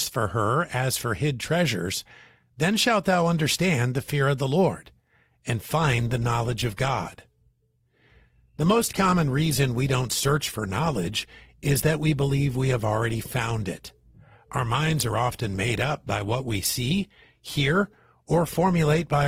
for her as for hid treasures, then shalt thou understand the fear of the Lord, and find the knowledge of God. The most common reason we don't search for knowledge is that we believe we have already found it. Our minds are often made up by what we see, hear, or formulate by